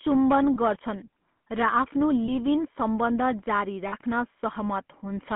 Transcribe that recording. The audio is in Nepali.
चुम्बन गर्छन् र आफ्नो लिभ इन सम्बन्ध जारी राख्न सहमत हुन्छन्।